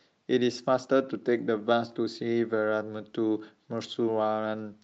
IT IS faster to Take The Bus to Sree Veeramuthu Muneeswaran